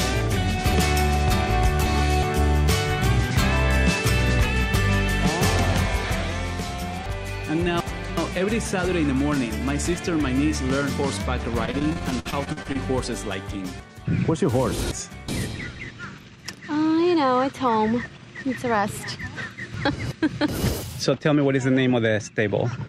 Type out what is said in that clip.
And now, every Saturday in the morning, my sister and my niece learn horseback riding and how to treat horses like kings. What's your horse? Oh, you know, it's home. It's a rest. So tell me what is the name of the stable?